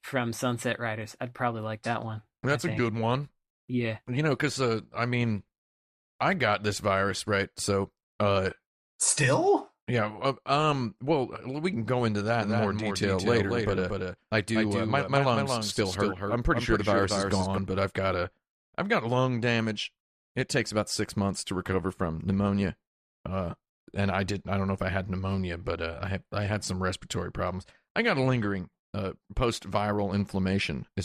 from Sunset Riders. I'd probably like that one. That's a good one. Yeah. You know, because uh, I mean, I got this virus, right? So, uh, still, yeah. Uh, um. Well, we can go into that in more detail later, but uh, I do. Uh, my my lungs still hurt. I'm pretty sure the virus is gone, but I've got a, I've got lung damage. It takes about six months to recover from pneumonia. Uh, and I did. not I don't know if I had pneumonia, but uh, I had I had some respiratory problems. I got a lingering uh post viral inflammation, is